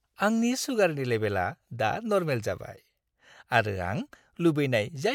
आंनि सुगारनि लेबेलआ दा नर्माल जाबाय आरो आं लुबैनाय